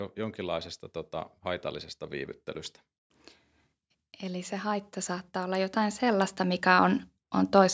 jo, jonkinlaisesta tota, haitallisesta viivyttelystä. Eli se haitta saattaa olla jotain sellaista, mikä on, on